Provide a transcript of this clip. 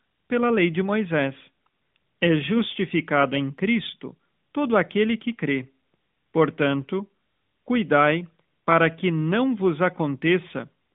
pela lei de Moisés. É justificado em Cristo todo aquele que crê. Portanto, cuidai para que não vos aconteça